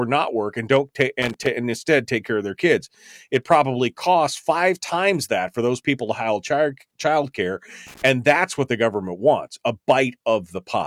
not work and don't ta- and, ta- and instead take care of their kids. It probably costs five times that for those people to hire child child care, and that's what the government wants: a bite of the pie.